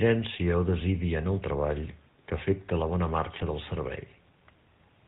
negligència o desídia en el treball que afecte la bona marxa del servei.